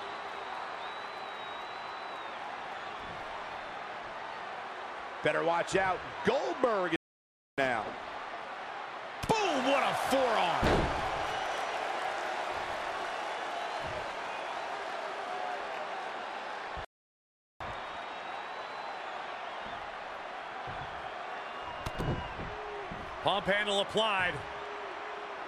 Better watch out. Goldberg is now. Boom, what a forearm. Pump handle applied.